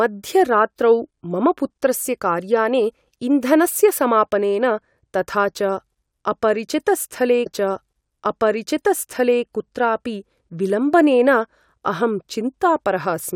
मध्यरात्रौ मम पुत्रस्य कार्याने इन्धनस्य समापनेन, तथा च अपरिचितस्थले कुत्रापि विलम्बनेन अहं चिन्तापरः अस्मि।